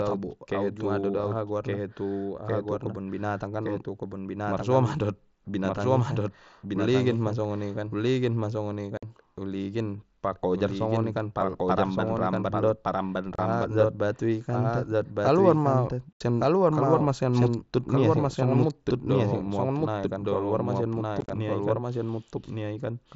tabo au jung ada do au kehe tu aha goarna kehe tu kebon binatang kan marsuoma dot binatang i kan uligin ma songoni kan uligin pakojar songoni kan pa-paramban ramban dot aha dot batui kan kaluar ma sian-kaluar ma sian muttut nia songon muttut do muap nai kan kaluar ma sian muttut nia i kan,